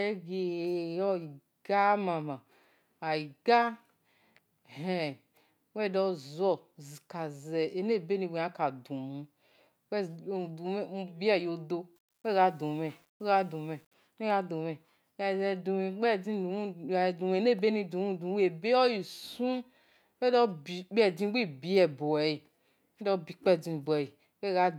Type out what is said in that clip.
rie-eghe ogha ga ehen we-do zor ene-beni uwe yan ka du-mhun uwe bie-yo-do uwi gha do-mhen uwe gha ze duanhen ebe oghi sun wibie buele uwe gha bie bue